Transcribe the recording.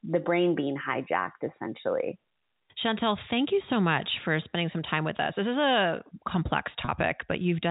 the brain being hijacked essentially. Chantel, thank you so much for spending some time with us. This is a complex topic, but you've done